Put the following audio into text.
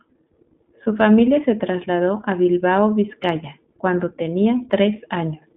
Su familia se trasladó a Bilbao, Vizcaya, cuando tenía tres años.